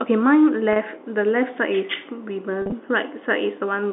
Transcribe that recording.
okay mine left the left side is ribbon right side is the one with